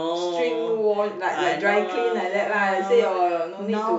like like dry clean like that lah say your your no